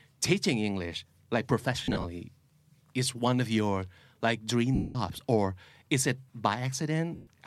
teaching English like professionally is one of your like dream jobs or is it by accident